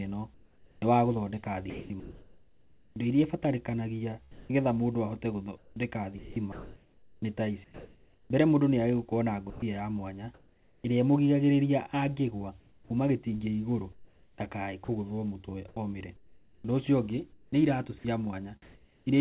ĩno nĩ wa gũthondeka thitima indo iria ibatarĩkanagia nĩ getha mũndũ ahote gũthondeka thitima nĩ ta ici, mbere mũndũ nĩ agĩrĩirwo gũkorwo na ngũbia ya mwanya ĩrĩa ĩmũgiragĩrĩria angĩgwa kuma gĩtingĩ igũrũ ndakage kũgũthwo mũtwe omĩre. Ũndũ ũcio ũngĩ nĩ iratũ cia mwanya iria